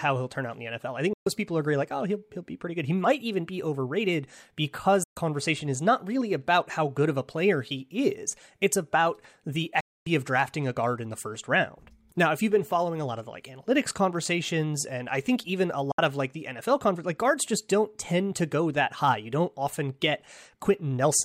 how he'll turn out in the NFL. I think most people agree, like, oh, he'll he'll be pretty good. He might even be overrated because conversation is not really about how good of a player he is. It's about the equity of drafting a guard in the first round. Now, if you've been following a lot of like analytics conversations, and I think even a lot of like the NFL conference, like guards just don't tend to go that high. You don't often get Quenton Nelson's,